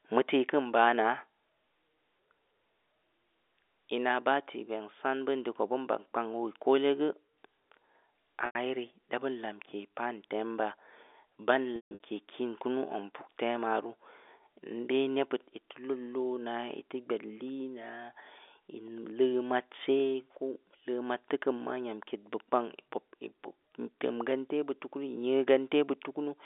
Mu tii keun baah naa, ina bah tikpeng san beun ko beun bagn kpang oo koole geu, aah yeri da bun lamke paan tem ba, ban lamke kin kunu zong puk tema ruu, nbe nebbud ii teu lod loona, ii teu gbed liinaa, ii leu mad seh, ko ii leu mad teu keun ma, nyam ked beu kpank ii bob-bob ii teum ganteh bud teu kunu, ii nyeuo ganteh bud teu kunu,